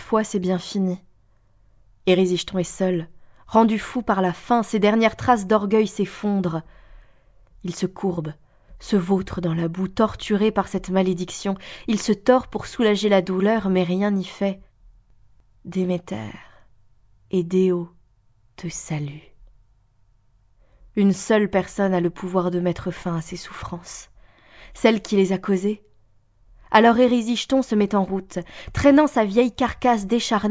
fois, c'est bien fini. Érisichton est seul, rendu fou par la faim, ses dernières traces d'orgueil s'effondrent. Il se courbe, se vautre dans la boue, torturé par cette malédiction. Il se tord pour soulager la douleur, mais rien n'y fait. Déméter et Déo te saluent. Une seule personne a le pouvoir de mettre fin à ces souffrances, celle qui les a causées. Alors Érisichthon se met en route. Traînant sa vieille carcasse décharnée,